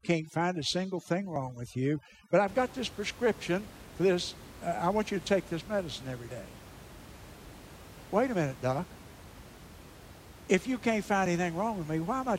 can't find a single thing wrong with you, but I've got this prescription for this. Uh, I want you to take this medicine every day. Wait a minute, doc. If you can't find anything wrong with me, why am I